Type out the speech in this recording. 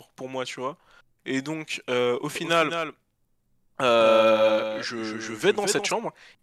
pour moi, tu vois. Et donc, euh, au final, euh, je, je, vais dans cette chambre